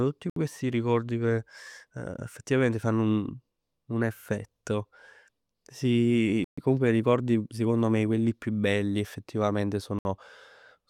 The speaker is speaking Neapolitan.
tutti questi ricordi che effettivamente fanno un effetto. Sì, comunque ricordi secondo me quelli più belli sono,